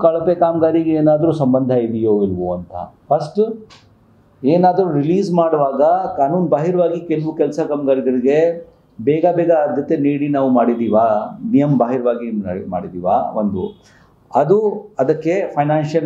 ಕಳಪೆ ಕಾಮಗಾರಿಗೆ ಏನಾದರೂ ಸಂಬಂಧ ಇದೆಯೋ ಇಲ್ವೋ ಅಂತ ಫಸ್ಟ್ ಏನಾದರೂ ರಿಲೀಸ್ ಮಾಡುವಾಗ ಕಾನೂನು ಬಾಹಿರವಾಗಿ ಕೆಲವು ಕೆಲಸ ಕಾಮಗಾರಿಗಳಿಗೆ ಬೇಗ ಬೇಗ ಆದ್ಯತೆ ನೀಡಿ ನಾವು ಮಾಡಿದ್ದೀವ ನಿಯಮ ಬಾಹಿರವಾಗಿ ಮಾಡಿದ್ದೀವ ಒಂದು ಅದು ಅದಕ್ಕೆ ಫೈನಾನ್ಷಿಯಲ್ನಲ್ಲಿ